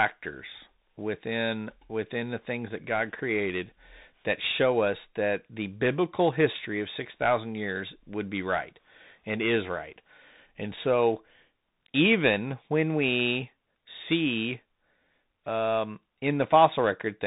factors within within the things that god created that show us that the biblical history of 6000 years would be right and is right and so even when we see um, in the fossil record